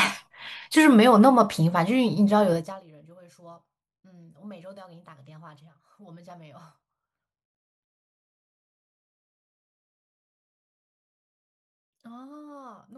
就是没有那么频繁。就是你知道，有的家里人就会说，嗯，我每周都要给你打个电话这样。我们家没有啊，那